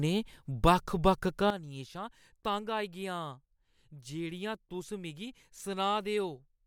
उ'नें बक्ख-बक्ख क्हानियें शा तंग आई गेआ आं जेह्ड़ियां तुस मिगी सनाऽ दे ओ।